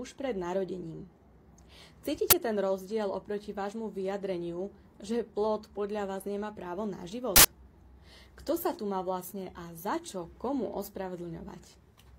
už pred narodením. Cítite ten rozdiel oproti vášmu vyjadreniu, že plod podľa vás nemá právo na život? Kto sa tu má vlastne a za čo komu ospravedlňovať?